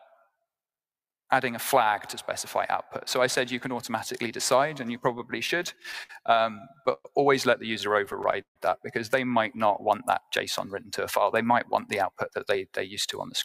adding a flag to specify output. So I said you can automatically decide, and you probably should, um, but always let the user override that, because they might not want that JSON written to a file. They might want the output that they, they're used to on the